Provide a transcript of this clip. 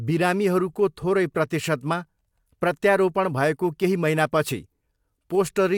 बिरामीहरूको थोरै प्रतिशतमा, प्रत्यारोपण भएको केही महिनापछि पोस्टरियर